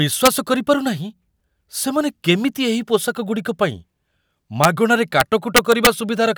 ବିଶ୍ୱାସ କରିପାରୁ ନାହିଁ ସେମାନେ କେମିତି ଏହି ପୋଷାକଗୁଡ଼ିକ ପାଇଁ ମାଗଣାରେ କାଟକୁଟ କରିବା ସୁବିଧା